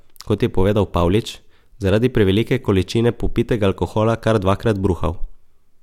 kot je povedal Pavlič, zaradi prevelike količine popitega alkohola kar dvakrat bruhal.